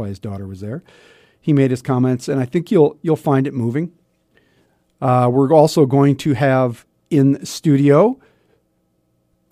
why his daughter was there. He made his comments, and I think you'll you'll find it moving. Uh, we're also going to have in studio